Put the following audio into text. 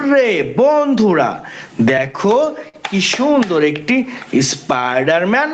hurray বন্ধুরা দেখো কি সুন্দর একটি স্পাইডারম্যান